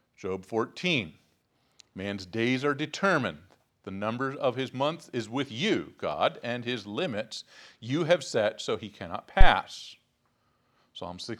Job 14, man's days are determined. The number of his months is with you, God, and his limits you have set so he cannot pass. Psalm